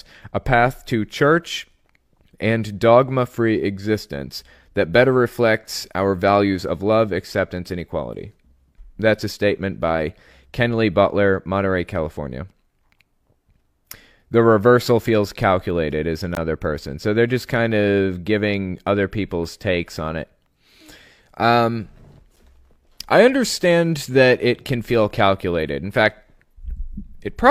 a path to church and dogma free existence that better reflects our values of love, acceptance, and equality. That's a statement by Kenley Butler, Monterey, California. The reversal feels calculated, is another person. So they're just kind of giving other people's takes on it. Um, I understand that it can feel calculated. In fact, it